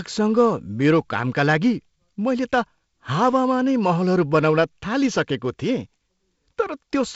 ग्राहकसँग मेरो कामका लागि मैले त हावामा नै महलहरू बनाउन थालिसकेको थिएँ तर त्यो